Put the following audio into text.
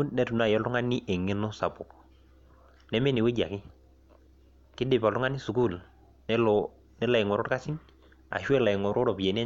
netum iltunganak eng'eno sapuk. neme ine wueji ake, kidip oltungani sukuul nelo aing'oru irkasin, ashu elo oltungani